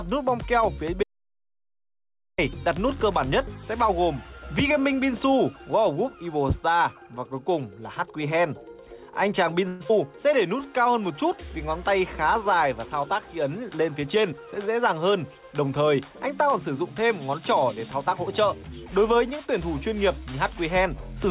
nút bong keo phía bên này đặt nút cơ bản nhất sẽ bao gồm V-Gaming Binsu, World of Evil Star và cuối cùng là HQ Hand. Anh chàng Binsu sẽ để nút cao hơn một chút vì ngón tay khá dài và thao tác khi ấn lên phía trên sẽ dễ dàng hơn. Đồng thời, anh ta còn sử dụng thêm ngón trỏ để thao tác hỗ trợ. Đối với những tuyển thủ chuyên nghiệp như HQ Hen, sử